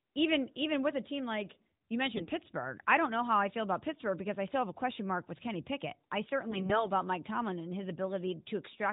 Even even with a team like – you mentioned Pittsburgh. I don't know how I feel about Pittsburgh because I still have a question mark with Kenny Pickett. I certainly know about Mike Tomlin and his ability to extract